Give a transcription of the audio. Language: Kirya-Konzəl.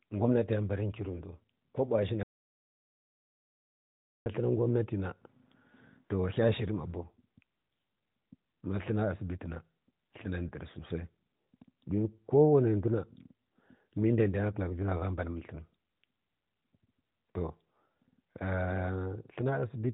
ngwamtə ya mbuni nkirə ndwi koɓo wa shiw nə hə na ngwaminate ne to wa ghəy shit ma bəw ma hə na asibi tə na hə ndəri susal don ko wanə d ndwi ra mi daidang kəl ghə ndiw na gha mbain məl həl nwi to hə na asibi